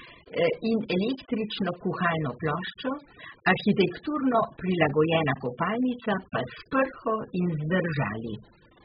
in električno kuhalno ploščo, arhitekturno prilagojena kopalnica pa s prho in z držali.